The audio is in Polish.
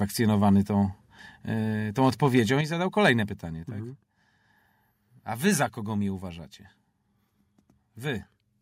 usatysfakcjonowany tą, y, tą odpowiedzią i zadał kolejne pytanie, tak? Mhm. A wy za kogo mi uważacie? Wy,